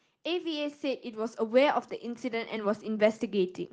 A V A said it was aware of the incident and was investigating